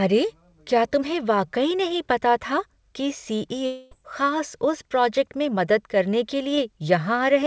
अरे, क्या तुम्हें वाकई नहीं पता था कि सी.ई.ओ. खास उस प्रोजेक्ट में मदद करने के लिए यहाँ आ रहे